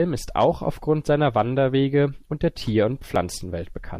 ist auch aufgrund seiner Wanderwege und der Tier- und Pflanzenwelt bekannt.